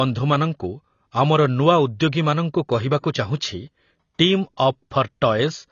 ବନ୍ଧୁମାନଙ୍କୁ, ଆମର ନୂଆ ଉଦ୍ୟୋଗୀମାନଙ୍କୁ, କହିବାକୁ ଚାହୁଁଛି "ଟିମ୍ ଅପ୍ ଫର୍ ଟଏଜ୍,